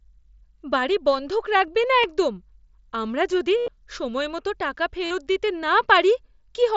বাড়ি বন্ধক রাখবে না একদম। আমরা যদি সময়মতো টাকা ফেরত দিতে না পারি কী